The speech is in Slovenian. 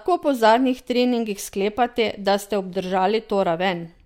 Lahko po zadnjih treningih sklepate, da ste obdržali to raven?